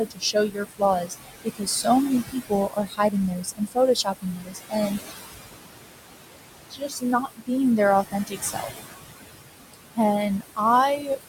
to show your flaws because so many people are hiding theirs and photoshopping theirs and just not being their authentic self. And I